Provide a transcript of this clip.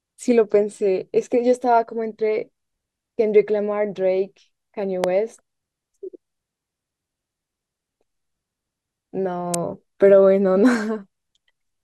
Sí lo pensé. Es que yo estaba como entre Kendrick Lamar, Drake, Kanye West. No, pero bueno, no.